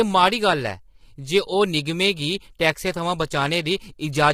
एह् माड़ी गल्ल ऐ जे ओह् निगमें गी टैक्सें थमां बचने दी इजाज़त